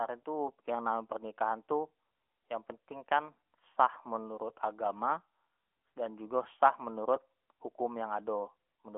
tu yang namonyo pernikahan tu yang penting kan sah menurut agama dan jugo sah menurut hukum yang ado menurut